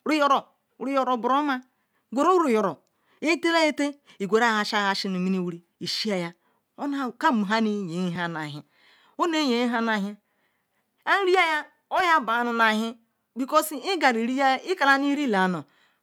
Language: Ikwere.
riyoro boroma itala atal igural han si nu mini wiri lshiya kam onne ya nhan nu ahan anu riyal irila oyoabo donu nu ahen kanu iri anu